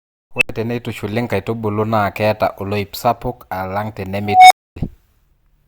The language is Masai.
teneitushuli nkaitubulu naa keeta oloip sapuk ala tenemeitushuli.